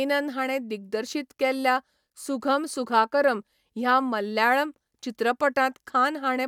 मेनन हाणें दिग्दर्शीत केल्ल्या सुघम सुघाकरम ह्या मलयाळम चित्रपटांत खान हाणें